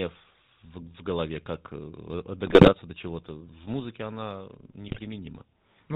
в, в голове, как э, догадаться до чего-то. В музыке она неприменима. Ну,